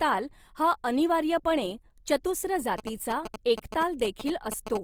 एकताल हा अनिवार्यपणे चतुस्र जातीचा एकतालदेखील असतो.